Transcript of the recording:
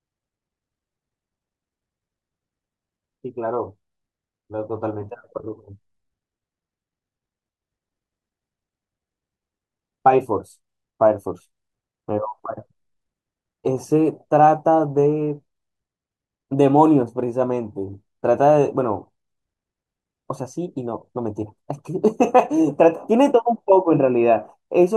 sí, claro, claro, totalmente de acuerdo con- Fire Force, Fire Force. Pero, bueno, ese trata de Demonios, precisamente. Trata de, bueno, o sea, sí y no, no mentira. Trata- tiene todo un poco en realidad. Eso,